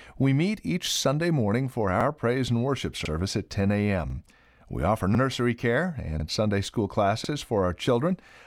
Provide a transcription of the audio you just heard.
We meet each Sunday morning for our praise and worship service at 10 a.m. We offer nursery care and Sunday school classes for our children